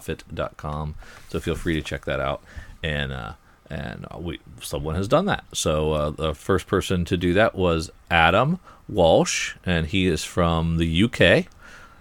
So feel free to check that out and uh, and uh, we someone has done that. So uh, the first person to do that was Adam Walsh, and he is from the UK,